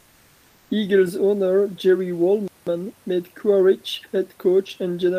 Eagles' owner Jerry Wolman made Kuharich head coach and